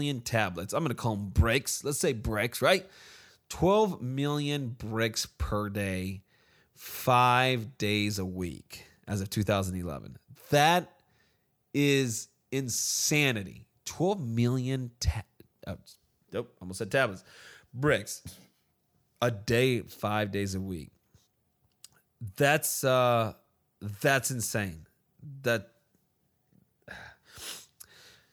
tablets. I'm going to call them bricks. Let's say bricks, right? 12 million bricks per day, five days a week as of 2011. That is insanity. 12 million, ta- oh, nope, almost said tablets, bricks a day, five days a week. That's uh, that's insane. That